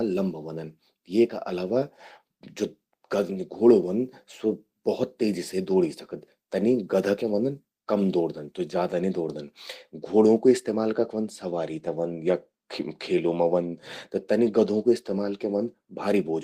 लंबा व्हंदन। येका अलावा ज्वो घ्वोड़ू व्हंद, स्वो भौत तेजी से दोड़ी सकद। तनि गधा क्या व्हंदन, सि कम दोड़दन, सि ज्यादा नि दोड़दन। घ्वोड़ूं कू इस्तेमाल कख व्हंद, सवारी ते व्हंद या खेलूं मां व्हंद। तनि गधों कू इस्तेमाल क्या व्हंद, भारि बोझ